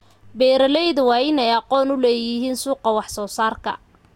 Beeralayda waa in ay aqoon u leeyihiin suuqa wax soo saarka.